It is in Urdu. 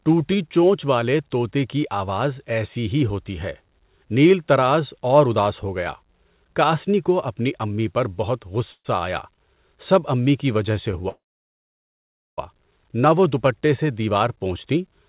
ٹوٹی چونچ والے طوطے کی آواز ایسی ہی ہوتی ہے۔ نیل طراز اور اداس ہو گیا۔ کاسنی کو اپنی امی پر بہت غصہ آیا، سب امی کی وجہ سے ہوا، نہ وہ دوپٹے سے دیوار پونچھتیں